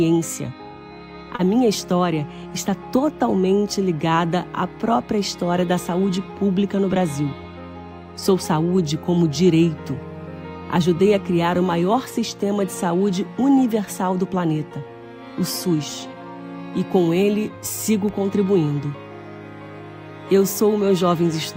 ciência. A minha história está totalmente ligada à própria história da saúde pública no Brasil. Sou saúde como direito. Ajudei a criar o maior sistema de saúde universal do planeta, o SUS. E com ele sigo contribuindo. Eu sou meus jovens